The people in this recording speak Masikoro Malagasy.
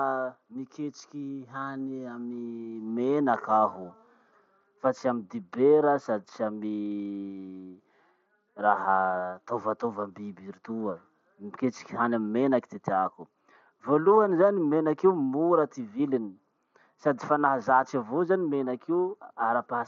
miketriky hany amy menaky aho, fa tsy amy dibera sady tsy amy raha tovatova biby ritoa. Miketriky hany amy menaky ty tiako. Voalohany zany menaky io mora ty viliny. Sady fa nahazatry avao zany menaky io,